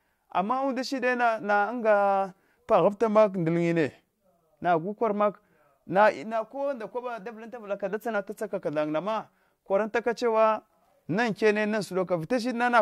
ama unda shide nana anga paghafta mak ndilnyine nagh kor mak inanna ko nda kwabaka da vlantavlaka da tsamatha tsaka kathan nana kusarantachewa na ankena na ama sudova vita shidna